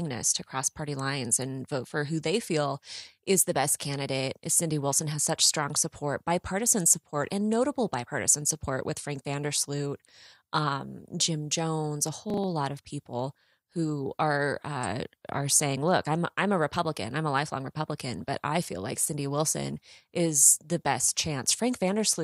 willingness to cross party lines and vote for who they feel is the best candidate. Cindy Wilson has such strong support, bipartisan support, and notable bipartisan support with Frank VanderSloot, um, Jim Jones, a whole lot of people who are uh, are saying, "Look, I'm I'm a Republican. I'm a lifelong Republican, but I feel like Cindy Wilson is the best chance." Frank VanderSloot